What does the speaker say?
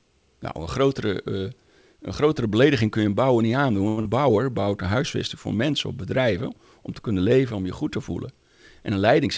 Nou, een grotere, een grotere belediging kun je een bouwer niet aandoen. bouwer bouwt een huisvesting, voor mensen of bedrijven om te kunnen leven, om je goed te voelen. En een leiding